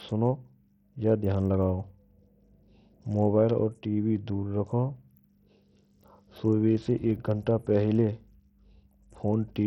suno ya dhyaan lagao. Mobile aur tv door rakho. Sovaye se ek ghanta pahale phone